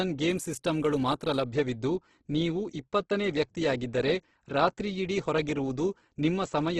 game ಸಿಸ್ಟಂಗಳು ಮಾತ್ರ ಲಭ್ಯವಿದ್ದು, ನೀವು ಇಪ್ಪತ್ತನೇ ವ್ಯಕ್ತಿಯಾಗಿದ್ದರೆ, ರಾತ್ರಿಯಿಡೀ ಹೊರಗಿರುವುದು ನಿಮ್ಮ ಸಮಯದ